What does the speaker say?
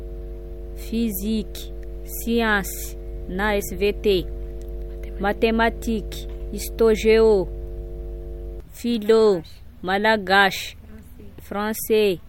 fiziky, siansa na SVT, atematiky, histo géo, philo, malagasy, français,